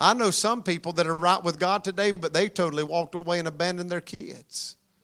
I know some people that are right with God today, but they totally walked away and abandoned their kids